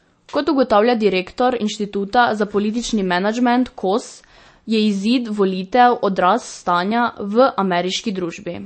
Kot ugotavlja direktor Inštituta za politični menedžment Kos, je izid volitev odraz stanja v ameriški družbi.